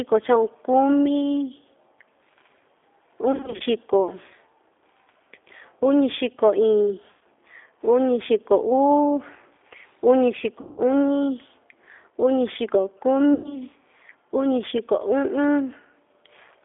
cha'un kumi, uñixiko, uñixiko iin, uñixiko uu, uñixiko uñi, uñixiko kumi, uñixiko u'un,